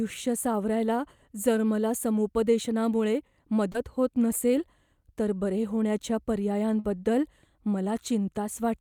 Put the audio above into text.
आयुष्य सावरायला जर मला समुपदेशनामुळे मदत होत नसेल तर बरे होण्याच्या पर्यायांबद्दल मला चिंताच